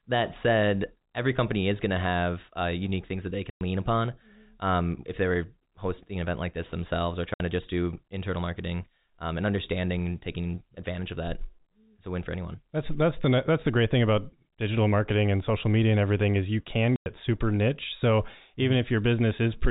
that said, every company is going to have uh, unique things that they can lean upon. Mm-hmm. Um, if they were hosting an event like this themselves or trying to just do internal marketing um, and understanding and taking advantage of that is a win for anyone. That's that's the that's the great thing about digital marketing and social media and everything is you can get super niche. So even if your business is pretty